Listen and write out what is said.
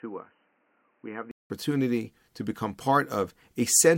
to us. We have the opportunity to become part of a